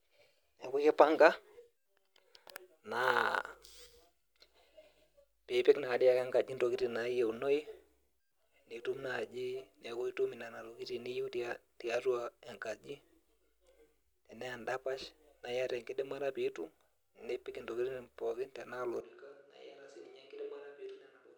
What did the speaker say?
peaku kipanga, naa piipik naadii enkaji intokitin naa yieunoi neeku itum nena tokitin nayiuni tiatua enkaji, enaa endapash enaa iyata enkidimata pee itum, nipik intokin pookin anaa ilorikan teniyata enkidimata pee itum nena